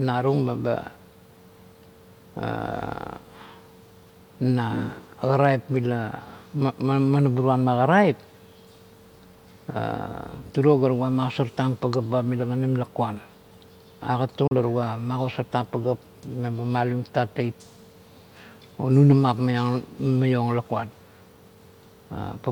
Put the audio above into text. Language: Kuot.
narung meba, na karaip mila man ubipang na karaip turo la tugua magosavetang pagap ba mila kanim lakuan. Agatung la tugua magosartang pagap meba ma alivimtang teip un nunamiap lakuan. Papot